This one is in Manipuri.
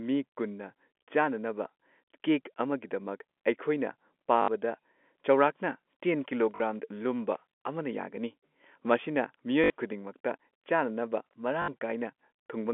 ꯃꯤ ꯲꯰ꯅ ꯆꯥꯅꯅꯕ ꯀꯦꯛ ꯑꯃꯒꯤꯗꯃꯛ, ꯑꯩꯈꯣꯏꯅ ꯄꯥꯕꯗ ꯆꯥꯎꯔꯥꯛꯅ X ꯀꯤꯂꯣꯒ꯭ꯔꯥꯝ ꯂꯨꯝꯕ ꯑꯃꯅ ꯌꯥꯒꯅꯤ ꯫ ꯃꯁꯤꯅ ꯃꯤꯑꯣꯏ ꯈꯨꯗꯤꯡꯃꯛꯇ ꯆꯥꯅꯕ ꯃꯔꯥꯡ ꯀꯥꯏꯅ ꯊꯨꯡꯕ